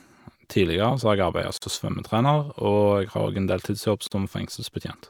Tidligere så har jeg arbeida som svømmetrener, og jeg har òg en deltidsjobb som fengselsbetjent.